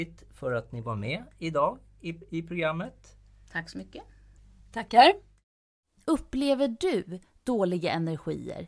för att ni var med idag i, i programmet. Tack så mycket. Tackar. Upplever du dåliga energier